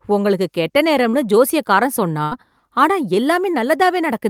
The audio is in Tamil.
உங்களுக்கு கெட்ட நேரம்னு ஜோஷ்யகாரன் சொன்னான், ஆனா எல்லாமே நல்லதாவே நடக்குதே.